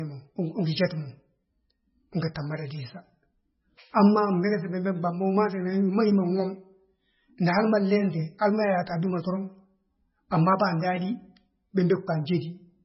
mo, ungí jeti mo, ungeeta mada diisa. Hamma wi anmegesi bembe nɓab ma wi ma tíngani wi ma hi ma nwom, nda hal ma nleenti, hal ma yaata a bi ma doroŋ a mmabi andaadiyi, bembegebà anjédi